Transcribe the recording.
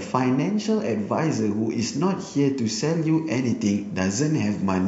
financial advisor who is not here to sell you anything doesn't have money